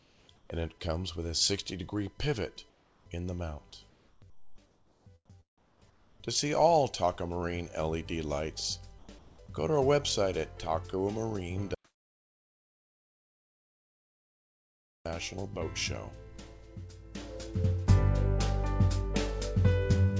and it comes with a 60 degree pivot in the mount. To see all Marine LED lights, go to our website at tacomarine.com International Boat Show.